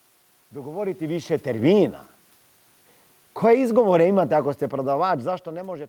dogovoriti više termina. Koje izgovore imate ako ste prodavač? Zašto ne možete